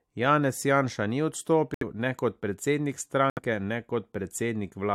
Janez Janša ni odstopil ne kot predsednik stranke ne kot predsednik